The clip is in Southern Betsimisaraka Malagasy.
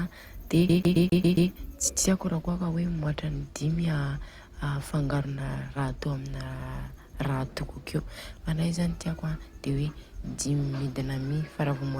an de tsy tiako rakôa ka hoe mihotra ny dimy a fangarona ra atô amina ra atoko akeo. Anay zany an tiako an de le dimy midina mi fa ravô